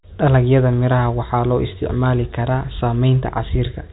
Dalagyada miraha waxaa loo isticmaali karaa sameynta casiirka.